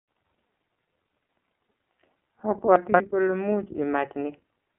Abwati kole much imach ni